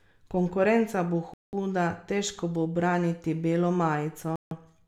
Konkurenca bo huda, težko bo braniti belo majico.